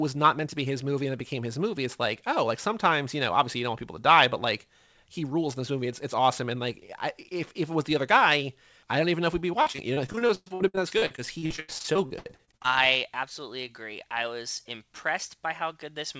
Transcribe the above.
was not meant to be his movie and it became his movie, it's like, oh, like sometimes, you know, obviously you don't want people to die, but like he rules in this movie. It's, it's awesome. And like, I, if, if it was the other guy, I don't even know if we'd be watching. You know, who knows if it would have been as good because he's just so good. I absolutely agree. I was impressed by how good this